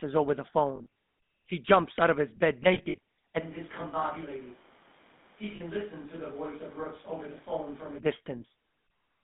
over the phone, he jumps out of his bed naked and discombobulated. He can listen to the voice of Rooks over the phone from a distance.